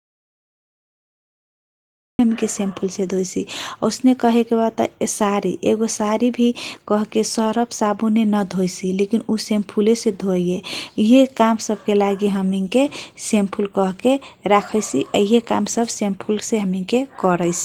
भी स्याम्पुल से धोइसी औसंके कहे के बात एगो सारी भी श्याम्पुले से सरफ साबुन ना धोके सेम स्याम्पुलेसे धोइसी स्याम्पुल से धोएला से इ सब काम सबके लागि हमिंग के सेमफुल कहेके राखैसी यी काम सब सेमफुल से करैसी